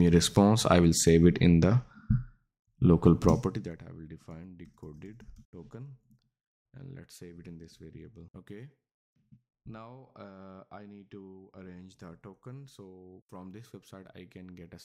a response. I will save it in the local property that I will define decoded token and let's save it in this variable. Okay. Now uh, I need to arrange the token. So from this website, I can get a